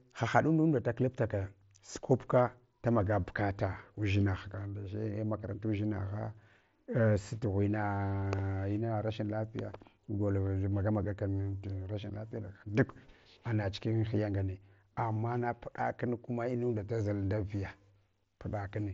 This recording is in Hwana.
hahaɗun ndunda da klapta ka sukupka damaga bukata udʒinaghka ndeche ei akarantu udʒingha, i sut tu ghuena rashin lafiya gol maga magaka rashin lafiya na. Duk ana cihki an hiya ngane. Amana puɗa kuma inunda dazul ndaviya puɗa kune,